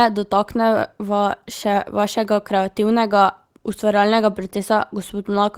dotakneva še vašega kreativnega, ustvarjalnega procesa, gospod